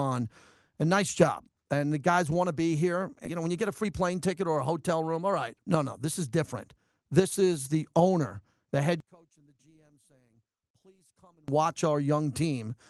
on. A nice job. And the guys want to be here. And you know, when you get a free plane ticket or a hotel room, all right, no, no, this is different. This is the owner, the head coach, and the GM saying, please come and watch our young team